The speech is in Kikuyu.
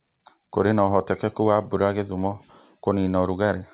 Kũrĩ na ũhotekeku wa mbura kisumu kunina ũrugarĩ